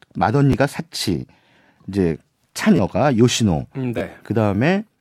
맏언니가 사치 이제 차녀가 요시노 음, 네. 그다음에